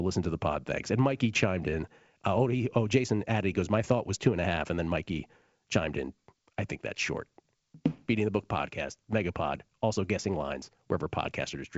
listen to the pod. Thanks. And Mikey chimed in. Uh, oh, he, oh, Jason added, he goes, My thought was two and a half. And then Mikey chimed in. I think that's short. Beating the Book podcast, Megapod, also guessing lines wherever podcasts are